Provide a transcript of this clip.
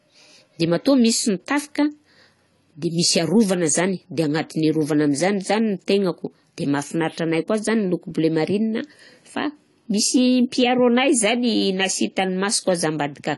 de matoa misy ny tafika de misy arovana zany, de agnatiny arovagna am'zany zany ny tegnako. De mahafinaritra anahy koà zany ny loko bleu marine fa misy mpiaro anahy zany e na sy hitan'ny masoko aza ambadika